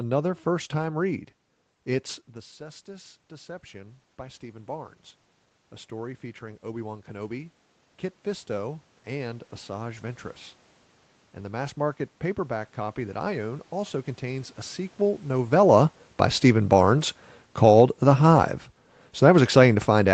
another first time read. It's The Cestus Deception by Steven Barnes, a story featuring Obi Wan Kenobi, Kit Fisto, and Asajj Ventress and the mass market paperback copy that I own also contains a sequel novella by Steven Barnes called The Hive. So that was exciting to find out when